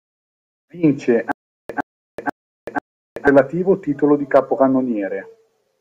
Vince relativo titolo di capocannoniere.